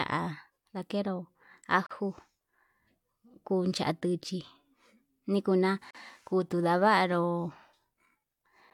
ya'á ndakero ajo kuncha tuchi ikuna kutuu ndavaru,